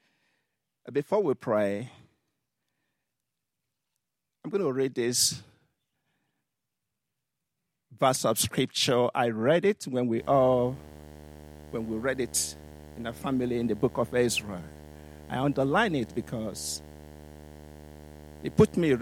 Uh, before we pray, I'm going to read this verse of scripture. I read it when we all when we read it in our family in the book of Ezra. I underline it because it put me